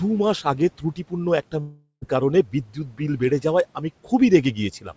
দু'মাস আগে ত্রুটিপূর্ণ একটা কারণে বিদ্যুৎ বিল বেড়ে যাওয়ায় আমি খুবই রেগে গিয়েছিলাম।